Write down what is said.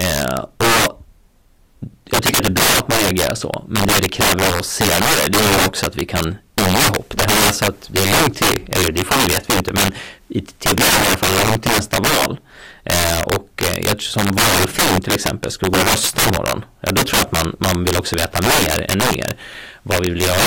eh, och jag tycker att det är bra att man reagerar så, men det det kräver av oss senare, det är ju också att vi kan inge hopp. Det här är alltså att det är långt till, eller det får vi vet vi inte, men i teorin i alla fall långt till nästa val. Eh, och eh, jag som valfilm till exempel skulle gå och rösta imorgon. Ja, då tror jag att man, man vill också veta mer, ännu mer vad vi vill göra.